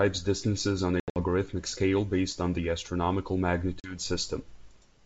distances on a logarithmic scale based on the astronomical magnitude system.